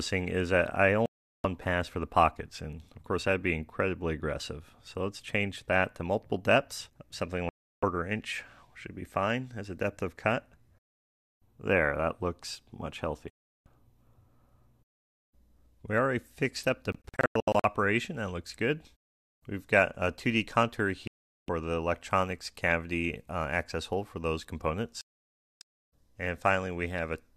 noticing is that I only one pass for the pockets, and of course that'd be incredibly aggressive. So let's change that to multiple depths, something quarter inch should be fine as a depth of cut. There, that looks much healthier. We already fixed up the parallel operation, that looks good. We've got a 2D contour here for the electronics cavity uh, access hole for those components. And finally, we have a